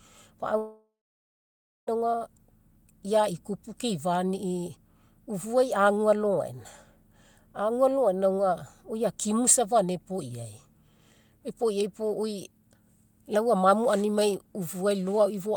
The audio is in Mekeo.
Lau auga ia ikupu keifani ufuuai agu alogaina, agu alogaina auga, oi akimu safa gaina epoai. Epoiai puo lau amamu aunimai ufuai law auii fou